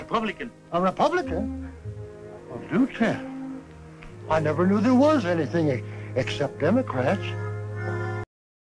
Republican. A Republican? Well, do tell. I never knew there was anything except Democrats.